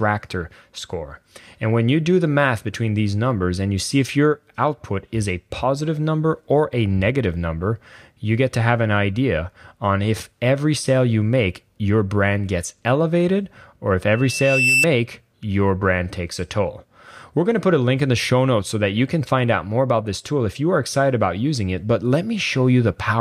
score. And when you do the math between these numbers and you see if your output is a positive number or a negative number, you get to have an idea on if every sale you make, your brand gets elevated, or if every sale you make, your brand takes a toll. We're going to put a link in the show notes so that you can find out more about this tool if you are excited about using it. But let me show you the power